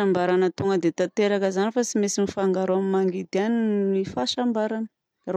fahasambarana tonga dia tanteraka zany fa tsy maintsy mifangaro amin'ny mangidy ihany ny fahasambarana raha